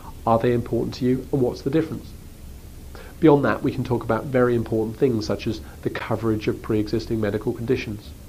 Are they important to you and what's the difference? Beyond that, we can talk about very important things such as the coverage of pre existing medical conditions.